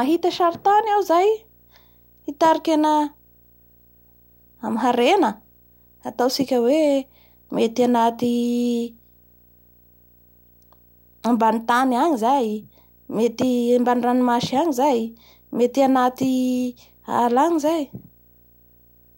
mahita saritany iahao zay hitariky ana amin'ny harena ataontsika hoe mety anaty ambanitany angny zay mety ambany ranomasy agny zay mety anaty ala agny zay